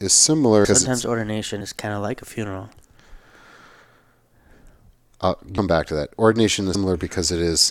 is similar because sometimes ordination is kind of like a funeral. Uh, you come back to that. Ordination is similar because it is